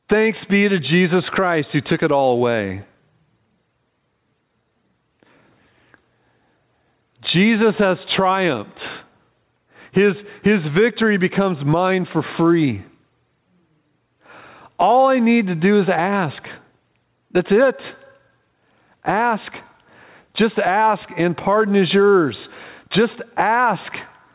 Thanks be to Jesus Christ who took it all away. Jesus has triumphed. His, his victory becomes mine for free. All I need to do is ask. That's it. Ask. Just ask, and pardon is yours. Just ask.